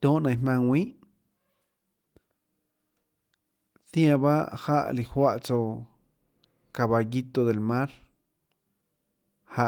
jáhã líã juáhã tsouã caballito del mar, jáhã